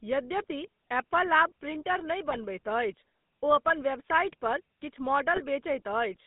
यद्यपि एप्पल आब प्रिंटर नहि बनबैत अछि, ओ अपन वेबसाइट पर किछु मॉडल बेचैत अछि।